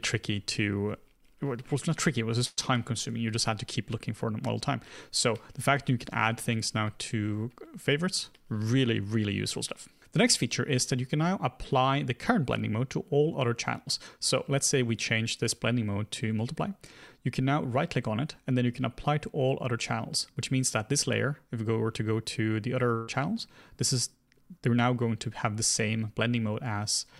tricky to it was not tricky, it was just time consuming. You just had to keep looking for them all the time. So the fact that you can add things now to favorites, really, really useful stuff. The next feature is that you can now apply the current blending mode to all other channels. So let's say we change this blending mode to multiply. You can now right click on it and then you can apply to all other channels, which means that this layer, if we go were to go to the other channels, this is they're now going to have the same blending mode as